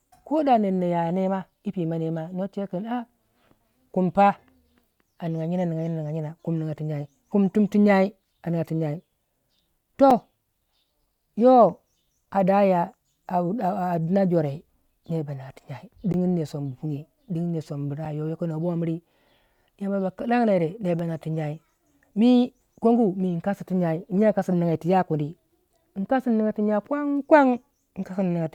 ko da ner na ya merma yi pima nema no chewekin kin a kumi pa anigya yina nigya yina kumi niga tu jyai kumi a tun tu jyai a niga tu jyai toh yo adaya a dina jore adaya ner ba nigya tu jyai digin ner som bu pwuge din ner som bu rayuwa wu yoko no bomiri yamba ba kalagya ner ne ner ba nigya tu jyai mii kongu mii kasi tu jyai yiya kasi nnigya yirtu yakuni nkasi nnigya tu jyai kwan kwan nkasi nnigya